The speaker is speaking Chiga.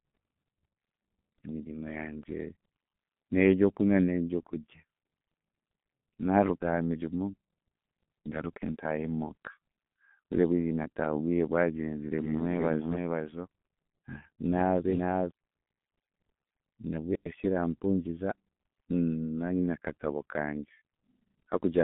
emirimo yangye n'ey'eby'okunywa n'ey'ebyokurya naaruga aha mirimo, ngaruke ntaahe muuka ebiro ebingi ndataaha obwire bwangyenzire mu mwebazo naabe, nabwe ekirampungiza, naanyine akatabo kangye ahabw'okugira